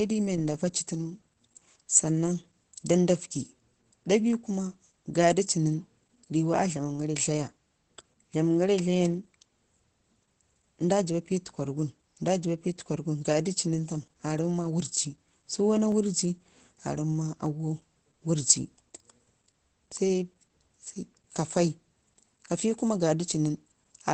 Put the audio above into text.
dai wanda vaaci tən nən san nan dan da vəggi dagai kuma gaada ci nən riiwu aa dlamangara ii dlaya dlamungara ii dlaya nən, nda jibba piifu kwarrgun, nda jibba piifu kwarrgun gaadi ci nən tam aa rammaci ma wərrji, suwanna wərrji aa ramau ma auwo wərrji, se se kafai kafi kwona gaadi ci nən aa